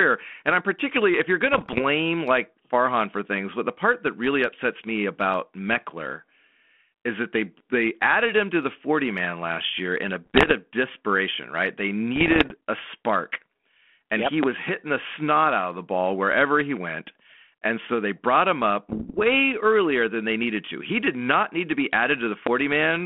and i'm particularly if you're going to blame like farhan for things but the part that really upsets me about meckler is that they they added him to the 40 man last year in a bit of desperation right they needed a spark and yep. he was hitting the snot out of the ball wherever he went and so they brought him up way earlier than they needed to. He did not need to be added to the 40 man